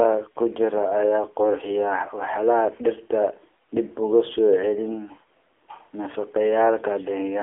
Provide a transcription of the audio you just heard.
ku jira ayaa qurxiya walxaha dhirta, dib ugu soo celiya nafaqeeyayaalka deegaanka.